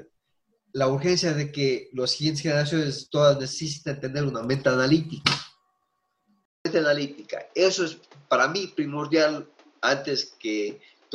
la urgencia de que las siguientes generaciones todas necesitan tener una meta analítica la mente analítica. Eso es para mí primordial antes que